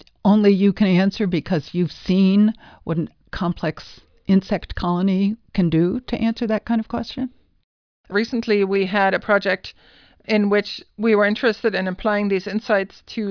only you can answer because you've seen what a complex insect colony can do to answer that kind of question? Recently, we had a project in which we were interested in applying these insights to